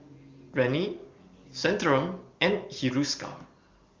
Rene Centrum and Hiruscar